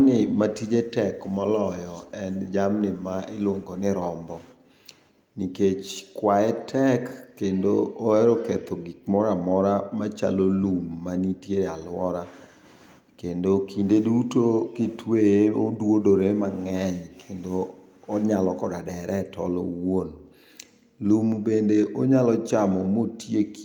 ma tije tek moloyo en jamni ma iluongo ni rombo. Nikech kwaye tek kendo ohero keth gik moramora machalo lum manitie e alwora. Kendo kinde duto kitweye odwodore mang'eny kendo onyalo koda dere e tol owuon. Lum bende onyalo chamo motieki